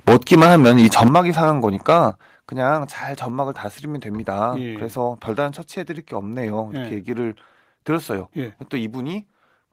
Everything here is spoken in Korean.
먹기만 하면 이 점막이 상한 거니까 그냥 잘 점막을 다스리면 됩니다. 예. 그래서 별다른 처치해드릴 게 없네요. 이렇게 예. 얘기를 들었어요. 예. 또 이분이